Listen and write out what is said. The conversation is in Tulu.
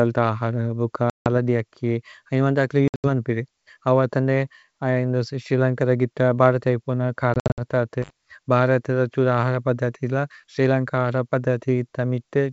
കദലത ആഹര ബുക്ക ഹലദിയക്കി ഐന। മന്ദകലു യുജ്മന് പേരകലു അവതനേ സ്രി ലന്കത। ഗിത ഭ്ഹരത ഇപുന കരനരത ഭ്ഹരത ദ ഛുര। ആഹര പദ്ധതി ല സ്രി ലന്ക ആഹര പദ്ധതി। ഇത്ത മിതു